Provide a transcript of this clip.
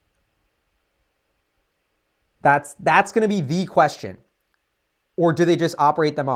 That's that's going to be the question or do they just operate them